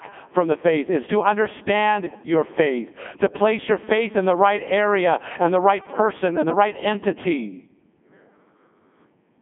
from the faith, is to understand your faith, to place your faith in the right area and the right person and the right entity.